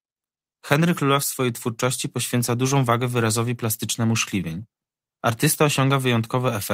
Henryk Lula w swojej twórczości poświęca dużą wagę wyrazowi plastycznemu szkliwień. Artysta osiąga wyjątkowe